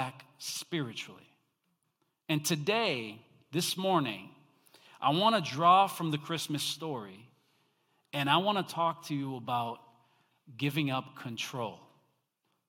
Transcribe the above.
back spiritually. And today, this morning, I want to draw from the Christmas story and I want to talk to you about giving up control.